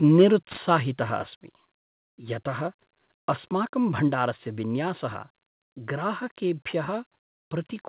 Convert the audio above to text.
निरुत्साहितः अस्मि यतः अस्माकं भण्डारस्य विन्यासः ग्राहकेभ्यः प्रतिकूलः